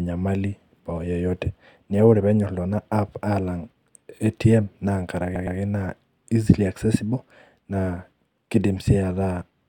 enyamali poo yeyote niaku ore peenyorr iltung'ana app alang ATM naa nkarake naa easily accessible naa kidim sii ataa